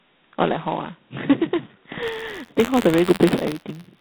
or like hall ah I think hall is a very good place for everything